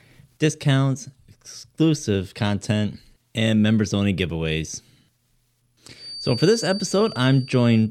discounts, exclusive content, and members only giveaways. So for this episode, I'm joined